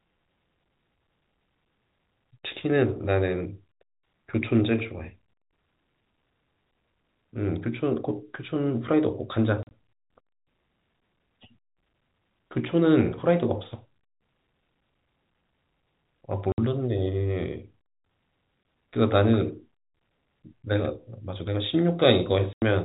치킨은 나는 교촌 제일 좋아해. 음, 교촌, 고- 교촌 후라이드 없고 간장. 교촌은 후라이드가 없어. 아, 몰랐네. 그래서 나는 내가 맞아. 내가 16강 이거 했으면